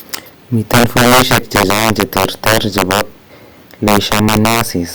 Miten fomisiek chechang' cheterter chebo leishmaniasis